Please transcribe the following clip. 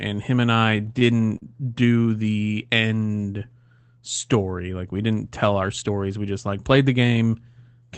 and him and I didn't do the end story. Like we didn't tell our stories. We just like played the game,